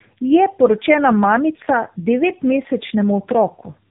Je poročena mamica devet mesečnemu otroku.